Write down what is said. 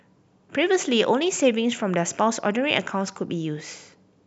previously only savings from their Spouse's Ordinary accounts could be used